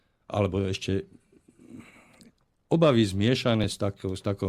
alebo ešte obavy zmiešané s takou, s takou